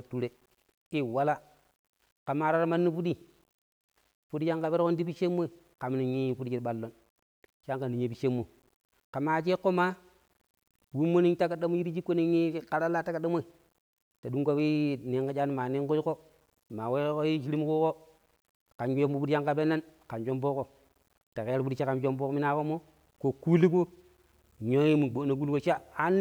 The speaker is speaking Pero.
bature i wala ke mar waro mandi tudi fudi shi ke perkonti piccemmoi kam nong pidi shi ta ballon changka ninya piacemmo. Ke maa shekko ma wemmoi shir shikkomo nong karan laa takaddamoi ta dungko sningkijaani, ma ningkijiko, maa weekeeko shirim kuuko kanshombo fudi shi ke pennan kan shombooko ta keero fudi shi kan shombo minaa-komo ko kuuliko, nyo mungbiaddina cha aano